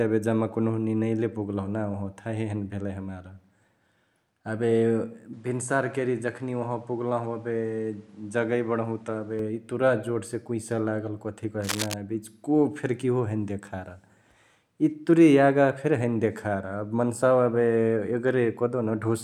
त एबे जम्मा कुन्हु निनैले पुगल्हु ना ओहवा थाहे हैने भेलई हमार । एबे भिन्साहार केरे जखनी ओहावा पुगलहु एबे जगै बडहुत एबे इतुरा जोड से कुइसा लागल कथी कहेके ना एबे इचिको फेरी किहो हैने देखार्, इतुरी यागा फेरी हैने देखार एबे मन्सावा एबे यगरे कहदेउन ढुस